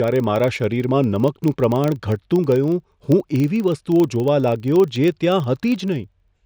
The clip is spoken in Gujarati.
જયારે મારા શરીરમાં નમકનું પ્રમાણ ઘટતું ગયું, હું એવી વસ્તુઓ જોવા લાગ્યો જે ત્યાં હતી જ નહીં.